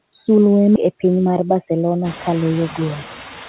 sulwe ma e piny mar Barcelona ka loyo gol